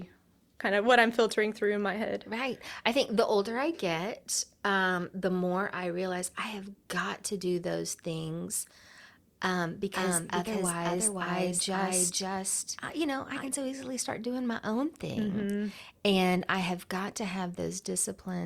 kind of what I'm filtering through in my head. Right. I think the older I get, um, the more I realize I have got to do those things um, because otherwise I just, uh, you know, I can so easily start doing my own thing. Mm-hmm. And I have got to have those disciplines